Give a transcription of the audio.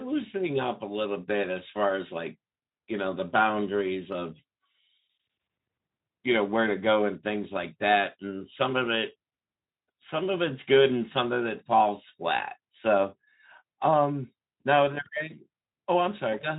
loosening up a little bit as far as like you know the boundaries of you know where to go and things like that, and some of it some of it's good and some of it falls flat. So Um, now there any, oh, I'm sorry. Go